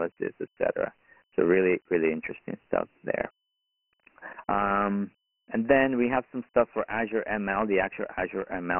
analysis etc so really really interesting stuff there um, and then we have some stuff for azure ml the actual azure ml